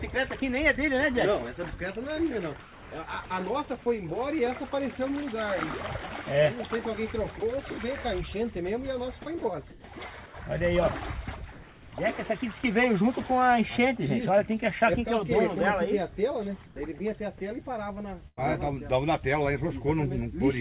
bicicleta aqui nem é dele, né, Jack? Não, essa bicicleta não é minha, não. A, a nossa foi embora e essa apareceu no lugar. É. Eu não sei se alguém trocou ou se veio cá enchente mesmo e a nossa foi embora. Olha aí, ó. Jeca, essa aqui disse que veio junto com a enchente, gente. Isso. Olha, tem que achar é quem que é o dono dela aí. Tem a tela, né? Daí ele vinha até a tela e parava na. Ah, dava, na, na tela, aí roscou não, não pôde